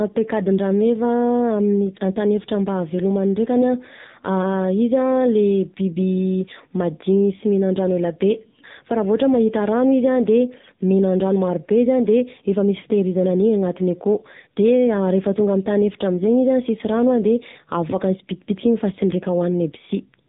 Paikadin-drameva amin’ny an-tany efitra mba avelomany ndrekany an, izy an le biby madigny sy mihinan-drano elabe, fa raha vao ohatra mahita rano izy an, de mihinan-drano marobe izy an de, efa misy fitehirizana an’iny anatiny akao, de an, rehefa tonga amin’ny tany efitra am'zay izy an, sisy rano an, de, afaka sibitibitika iny fa sy indreka hoaniny aby sy.